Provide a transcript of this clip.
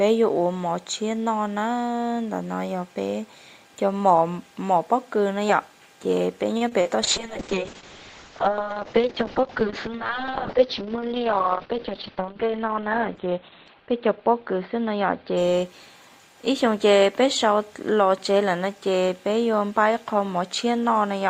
bé yêu uống mỏ chia nó na là nó yêu bé cho mỏ mỏ bóc cưa nó vậy chè bé nhớ bé tao xin nó chè ờ bé cho bóc cử xin nó bé chỉ mua li à bé cho chỉ tắm lên non nó chị bé cho bác cứ xin nó giờ chị ít xong chị bé sau lo chị là nó chị bé yom bay không mở chiên non này ạ